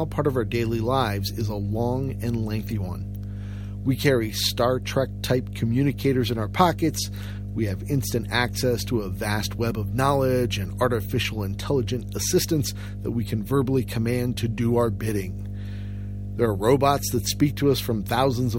part of our daily lives, is a long and lengthy one. We carry Star Trek type communicators in our pockets. We have instant access to a vast web of knowledge and artificial intelligent assistance that we can verbally command to do our bidding. There are robots that speak to us from thousands